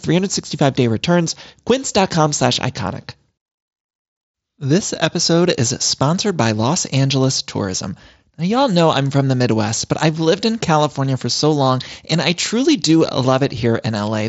365-day returns. Quince.com slash iconic. This episode is sponsored by Los Angeles Tourism. Now, y'all know I'm from the Midwest, but I've lived in California for so long, and I truly do love it here in LA.